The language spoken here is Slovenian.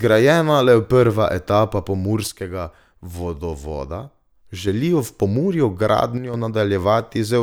zgrajena le prva etapa pomurskega vodovoda, želijo v Pomurju gradnjo nadaljevati z